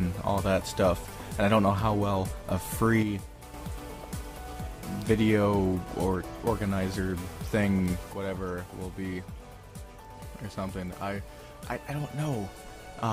and all that stuff, and I don't know how well a free video or organizer thing, whatever, will be or something. I I, I don't know.